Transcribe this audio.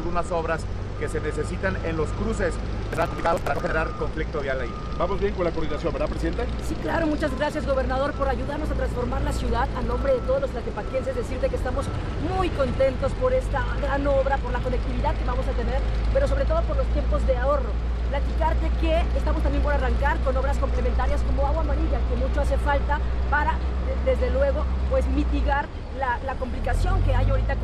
algunas obras que se necesitan en los cruces, que serán complicados para no generar conflicto vial ahí. Vamos bien con la coordinación, ¿verdad, Presidente? Sí, claro, muchas gracias, gobernador, por ayudarnos a transformar la ciudad. A nombre de todos los tlaquepaquenses. decirte que estamos muy contentos por esta gran obra, por la conectividad que vamos a tener, pero sobre todo por los tiempos de ahorro platicarte que estamos también por arrancar con obras complementarias como agua amarilla, que mucho hace falta para, desde luego, pues mitigar la, complicación que hay ahorita